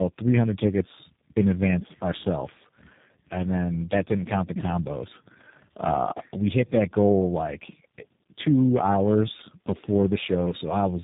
300 tickets in advance ourselves and then that didn't count the combos uh, we hit that goal like two hours before the show. So I was